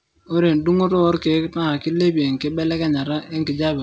ore endungoto oorkiek na kilepie enkibelekenya enkijape